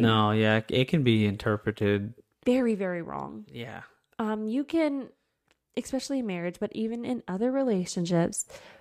No, yeah, it can be interpreted very, very wrong. Yeah. Um, you can, especially in marriage, but even in other relationships,